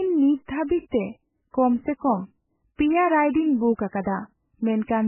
ᱤᱧ ᱱᱤᱛ ᱫᱷᱟᱹᱵᱤᱡ ᱛᱮ ᱠᱚᱢ ᱥᱮ ᱠᱚᱢ ᱓ ᱨᱟᱭᱤᱰᱤᱧ ᱵᱩᱠ ᱟᱠᱟᱫᱟ, ᱢᱮᱱᱠᱷᱟᱱ